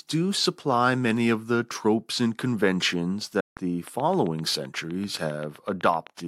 do supply many of the tropes and conventions that the following centuries have adopted,